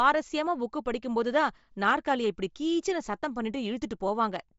சுவாரஸ்யமா புக் படிக்கும்போது தான் நாற்காலிய இப்படி கீச்சுனு சத்தம் பண்ணிட்டு இழுத்துட்டு போவாங்க,